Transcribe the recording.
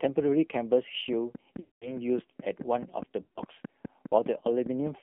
temporary canvas shield used at one of the blocks while the aluminium